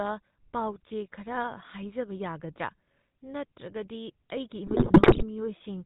ꯄꯥꯎ ꯆꯦ ꯈꯔ ꯍꯥꯏꯖꯕ ꯌꯥꯒꯗ꯭ꯔꯥ? ꯅꯠꯇ꯭ꯔꯒꯗꯤ ꯑꯩꯒꯤ ꯏꯃꯨꯡ ꯃꯅꯨꯡꯒꯤ ꯃꯤꯑꯣꯏꯁꯤꯡ